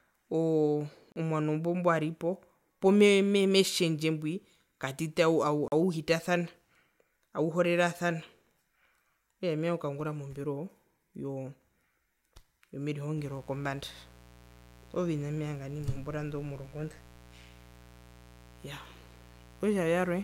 oo owanombo mbwaripo poo me me metjendje mbwi katiti auhitasana auhorerasana okutja mevanga okukaungura momberoo yomerihongero wokombanda oovina mbimevanga nai mozombura ndo murongo ndo, yaa okutja yarwe